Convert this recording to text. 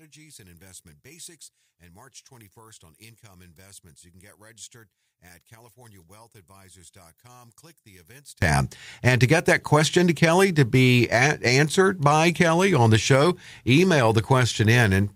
and investment basics and march 21st on income investments you can get registered at californiawealthadvisors.com click the events tab and to get that question to kelley to be at, answered by kelley on the show email the question in and